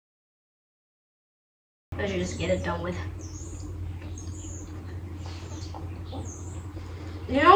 done with. You know